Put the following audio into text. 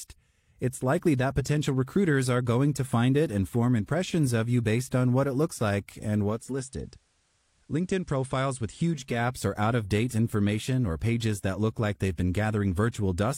it's likely that potential recruiters are going to find it and form impressions of you based on what it looks like and what's listed. LinkedIn profiles with huge gaps or out of date information or pages that look like they've been gathering virtual dust